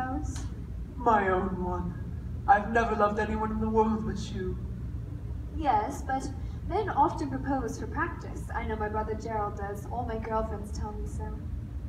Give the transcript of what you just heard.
propose. My own one. I've never loved anyone in the world but you. Yes, but men often propose for practice. I know my brother Gerald does. All my girlfriends tell me so.